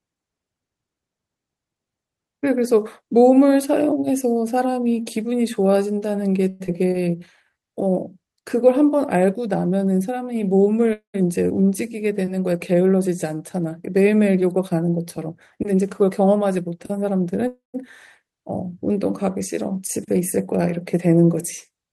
그래, 그래서 몸을 사용해서 사람이 기분이 좋아진다는 게 되게 어, 그걸 한번 알고 나면은 사람이 몸을 이제 움직이게 되는 거에 게을러지지 않잖아. 매일매일 요가 가는 것처럼. 근데 이제 그걸 경험하지 못한 사람들은 어, 운동 가기 싫어. 집에 있을 거야. 이렇게 되는 거지.